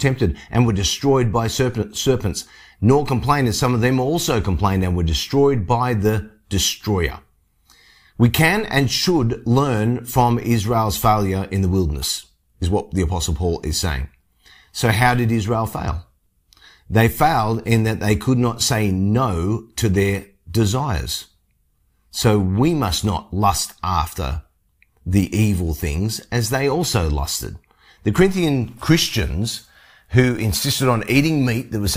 tempted and were destroyed by serpent, serpents. Nor complain as some of them also complained and were destroyed by the destroyer. We can and should learn from Israel's failure in the wilderness is what the apostle Paul is saying. So how did Israel fail? They failed in that they could not say no to their desires. So we must not lust after the evil things as they also lusted. The Corinthian Christians who insisted on eating meat that was